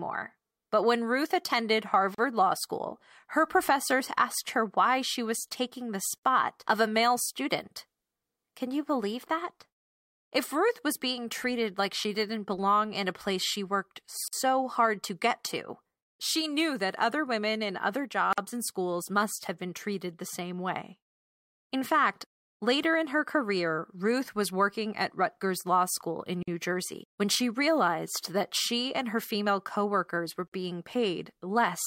anymore. But when Ruth attended Harvard Law School, her professors asked her why she was taking the spot of a male student. Can you believe that? If Ruth was being treated like she didn't belong in a place she worked so hard to get to, she knew that other women in other jobs and schools must have been treated the same way. In fact, Later in her career, Ruth was working at Rutgers Law School in New Jersey when she realized that she and her female coworkers were being paid less